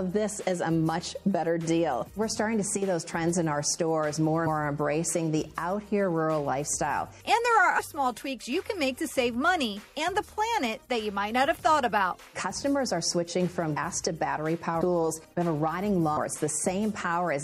this is a much better deal. We're starting to see those trends in our stores. More more are embracing the out here rural lifestyle. And there are small tweaks you can make to save save money and the planet that you might not have thought about. Customers are switching from gas to battery powered tools. When a riding lawnmower. It's the same power as